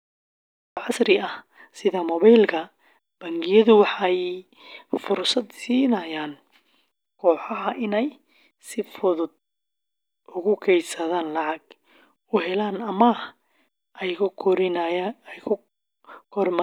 casri ah sida mobaylka, bangiyadu waxay fursad siinayaan kooxahan inay si fudud ugu kaydsadaan lacag, u helaan amaah ay ku